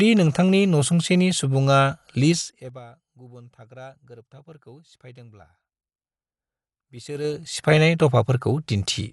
नोंथांनि नसुंसेनि सुबुंआ लीज एबा गुबुन थाग्रा गोरोबथाफोरखौ सिफायदोंब्ला, बिसोरो सिफायनाय दफाफोरखौ दिन्थि।